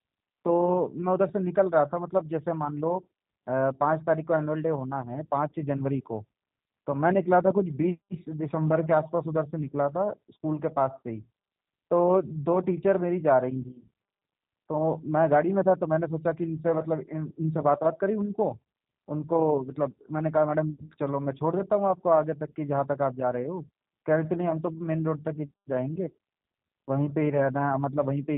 तो मैं उधर से निकल रहा था मतलब जैसे मान लो अ, पाँच तारीख को एनुअल डे होना है पाँच जनवरी को तो मैं निकला था कुछ बीस दिसंबर के आसपास उधर से निकला था स्कूल के पास से ही तो दो टीचर मेरी जा रही थी तो मैं गाड़ी में था तो मैंने सोचा कि इनसे मतलब इन, इनसे बात बात करी उनको उनको मतलब मैंने कहा मैडम चलो मैं छोड़ देता हूँ आपको आगे तक की जहाँ तक आप जा रहे हो कह रहे थे नहीं हम तो मेन रोड तक ही जाएंगे वहीं पे ही रहना है मतलब वहीं पे ही